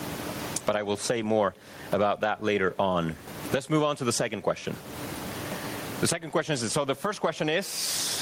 but I will say more about that later on. Let's move on to the second question. The second question is this. so the first question is